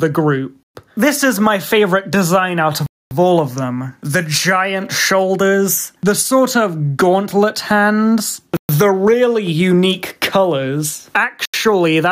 the group. This is my favorite design out of all of them. The giant shoulders, the sort of gauntlet hands, the really unique colors. Actually,